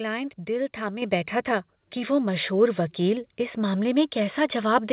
client दिल थाने बैठा था कि वो मशहूर वकील इस मामले में कैसा जवाब